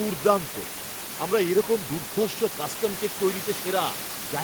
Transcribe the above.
দুর্দান্ত! আমরা এরকম দুর্ধর্ষ কাস্টম কেক তৈরিতে সেরা, যা